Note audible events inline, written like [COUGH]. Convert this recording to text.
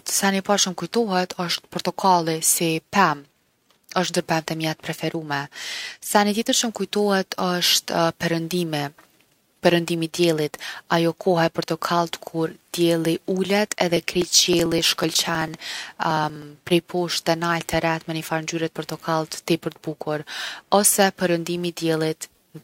seni i parë që m’kujtohet osht portokalli si pemë. Osht ndër pemët e mia t’preferume. Seni tjetër që m’kujtohet osht perëndimi, perëndimi i diellit, ajo koha e portokallt kur dielli ulet edhe krejt qielli shkëlqen [HESITATION] prej poshtë te nalt te retë me nifar ngjyrë t’portokallt tepër t’bukur. Ose perëndimi i diellit